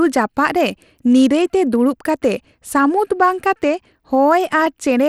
ᱡᱟᱯᱟᱜ ᱨᱮ ᱱᱤᱨᱟᱹᱭᱛᱮ ᱫᱩᱲᱩᱵ ᱠᱟᱛᱮ ᱥᱟᱹᱢᱩᱫ ᱵᱟᱝ ᱠᱟᱛᱮ ᱦᱚᱭ ᱟᱨ ᱪᱮᱬᱮ